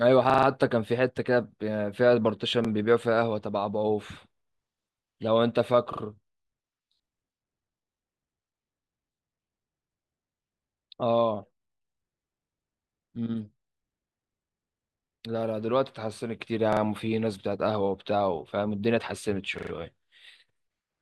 ايوه حتى كان في حته كده ب- فيها بارتيشن بيبيعوا فيها قهوه تبع ابو عوف لو انت فاكره اه امم لا لا دلوقتي اتحسنت كتير يا عم في ناس بتاعت قهوه وبتاع فاهم الدنيا اتحسنت شويه